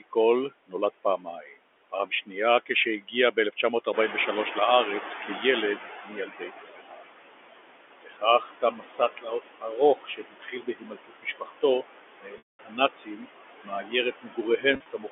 כל, נולד פעמיים. פעם שנייה כשהגיע ב-1943 לארץ כילד מילדי טהרן. בכך תם מסע תלאות ארוך שהתחיל בהימלטות משפחתו מאימת הנאצים מעיירת מגוריהם סמוך